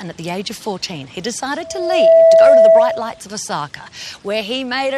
and at the age of 14, he decided to leave to go to the bright lights of Osaka, where he made